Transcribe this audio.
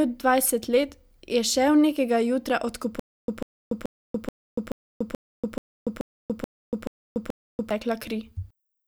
dvajset let, je šel nekega jutra odkopavat tekla kri.